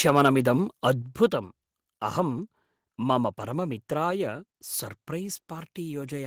निशमनमिदं अद्भुतम्, अहं मम परममित्राय सर्प्रैस् पार्टी योजयामि।